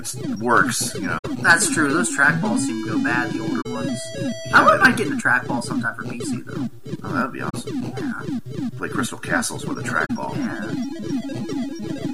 it works, you know. That's true. Those trackballs seem to go bad, the older ones. I wouldn't mind getting a trackball sometime for PC, though. Oh, that would be awesome. Yeah. Play Crystal Castles with a trackball. Yeah.